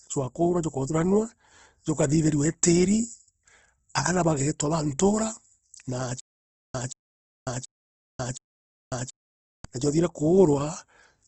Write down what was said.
jwakurwa, jukoothuranua, jukathiithirua itiiri, aana bageetwa ba ntuura na na jwathirua kuurwa,